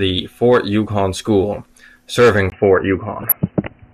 the Fort Yukon School, serving Fort Yukon.